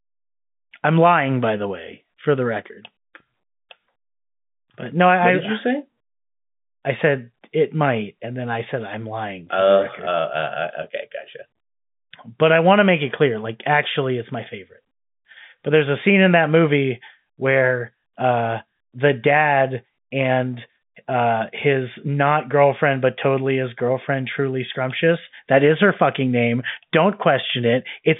I'm lying by the way, for the record. But no, I. What did I, you say? I said it might, and then I said I'm lying. Oh, oh uh, uh, okay, gotcha. But I want to make it clear, like actually, it's my favorite. But there's a scene in that movie where uh, the dad and uh, his not girlfriend but totally his girlfriend, truly scrumptious. That is her fucking name. Don't question it. It's